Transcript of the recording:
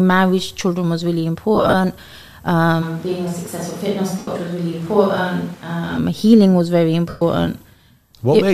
marriage, children was really important. Um, being a successful fitness coach was really important. Um, healing was very important. What it, makes